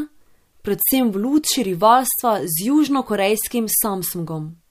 predvsem v luči rivalstva z južnokorejskim Samsungom.